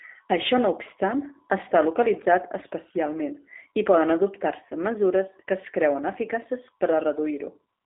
Això no obstant, està localitzat espacialment i poden adoptar-se mesures que es creuen eficaces per a reduir-ho.